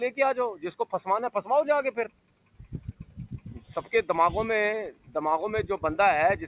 लेके आ जाओ जिसको फंसवाना फंसवाओ जाके फिर सबके दिमागों में दिमागों में जो बंदा है